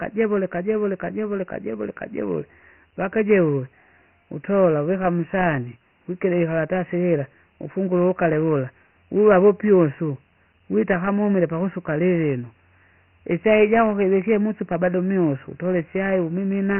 jevuleka jevuleka jevuleka jevuleka jevule, vakajeuwe utola uvika musahani, uwikire ikaratasi lila ufungule uvukale wula, wuva wupyusu, witaka mumile pakusuka lilino. Isyaijako kivikie musupa bado myusu utole isyai umimina,